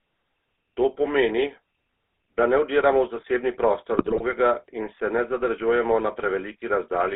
To pomeni, da ne vdiramo v zasebni prostor drugega in se ne zadržujemo na preveliki razdalji